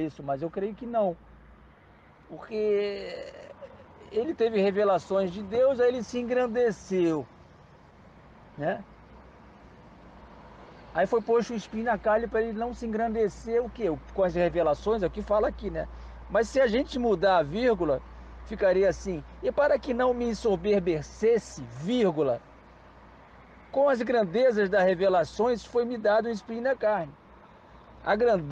isso, mas eu creio que não. Porque ele teve revelações de Deus, aí ele se engrandeceu. Né? Aí foi posto o espinho na carne para ele não se engrandecer, o quê? Com as revelações, é o que fala aqui, né? Mas se a gente mudar a vírgula, ficaria assim. E para que não me ensoberbecesse, vírgula, com as grandezas das revelações foi-me dado um espinho na carne. A